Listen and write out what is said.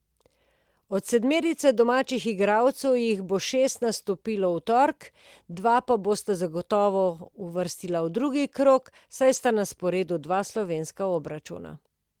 Od sedmerice domačih igralcev jih bo šest nastopilo v torek, dva pa se bosta zagotovo uvrstila v drugi krog, saj sta na sporedu dva slovenska obračuna.